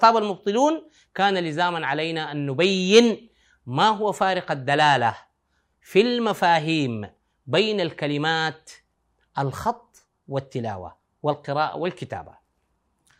المبطلون كان لزاما علينا أن نبين ما هو فارق الدلالة في المفاهيم بين الكلمات الخط والتلاوة والقراءة والكتابة